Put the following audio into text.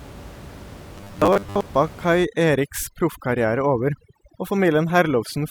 Da var pappa Kai Eriks proffkarriere over, og familien Herlovsen